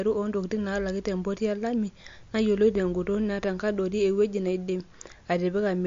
oontokitin naalaki tempoti e Lamu, nayoloi tengutun otenkadoro eweji naaidim atipika